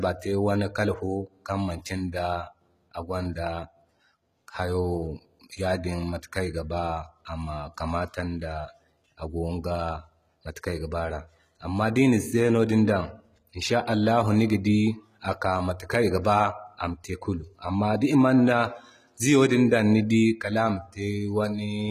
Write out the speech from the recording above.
te wani kala fo kan manci da agwanda hayo yadin matakan it gaba ama kamata da ago iga mata kan iga baara. Amma dina seno din dan insha Allah ni ga dii aka mata kan iga ba ama te kulu. Amma diman na zii yo dan ni dii kal amate wani